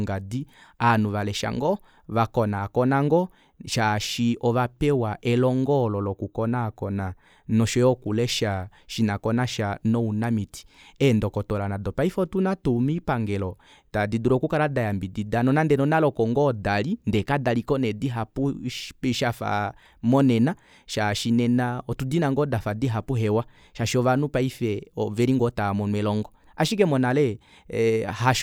wongadi ovanhu valesha ngoo vakonaakona ngoo shaashi ovapewa elongo olo loku konaakona noshoyo okulesha shinakonasha nounamiti eendokotola nafye paife otuna tuu moipangelo tadi dulu okukala dayambidida nonande nonale okongoo dali ndee kadaliko needihapu shafa monena shaashi nena otudina otudina ngoo dafa dihapu hewa shaashi ovanhu paife oveli ngoo taamono elongo ashike ashike monale ee hasho